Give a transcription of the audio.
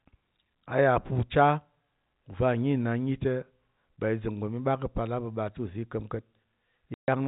Ayà pa̱ ucha va̱ nyi inan nyi te ba iza̱ nggo mí ɓa ka̱ ka̱pal aɓəɓar te, uzi i ka̱m ka̱t. ɗak